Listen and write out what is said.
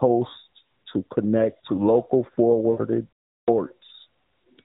hosts to connect to local forwarded ports.